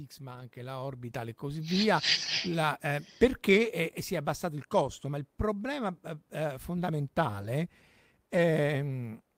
ma anche la Orbital e così via, la, eh, perché eh, si è abbassato il costo, ma il problema eh, eh, fondamentale ehm,